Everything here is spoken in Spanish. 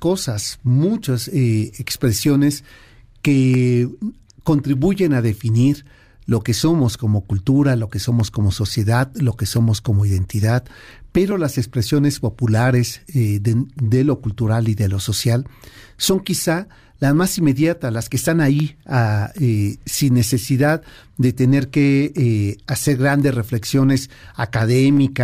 cosas, muchas eh, expresiones que contribuyen a definir lo que somos como cultura, lo que somos como sociedad, lo que somos como identidad, pero las expresiones populares eh, de, lo cultural y de lo social son quizá las más inmediatas, las que están ahí ah, eh, sin necesidad de tener que hacer grandes reflexiones académicas,